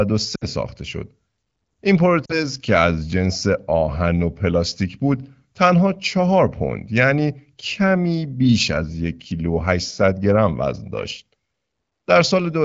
ساخته شد. این پروتز که از جنس آهن و پلاستیک بود تنها چهار پوند یعنی کمی بیش از یک کیلو 800 گرم وزن داشت. در سال